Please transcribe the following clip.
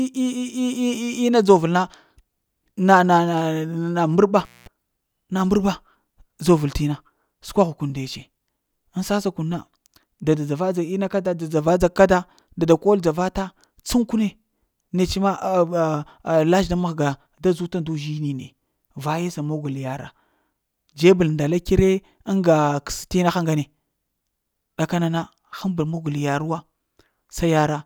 i ei ei ina dzovel na nah na aa na mbərɓa na mbərɓa dzovəl tina səkwaha kun ndetse vita sasa kun na, dada dzabadza ina kada dada dzava-dza, dada kol dzavafa səkwune nets ma ah nets ma laɗ da mahga ta zuta ndu uzhinine vaye sa mogəl yara dzəbel nda li kyəre ŋga kəst'ina ha ŋgane ɗakana na həmbol mogal yar wa, se yara